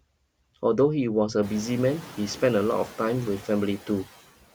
although he was a busy man he spent a lot of time with family too